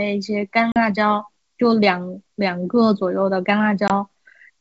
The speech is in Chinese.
备一些干辣椒，就两两个左右的干辣椒，